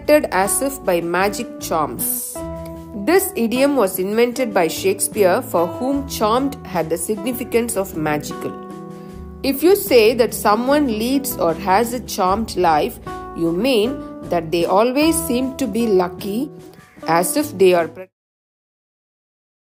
as if by magic charms. This idiom was invented by Shakespeare, for whom charmed had the significance of magical. If you say that someone leads or has a charmed life, you mean that they always seem to be lucky, as if they are protected or helped by